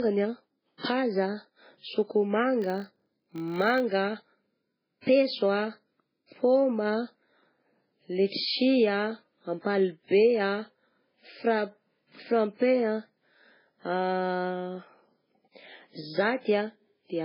alongany ah, paza ah, sôkômanga ah, manga ah, peiso ah, pôma ah, letisy ah, ampalibe ah, frap-frapain ah, zaty ah de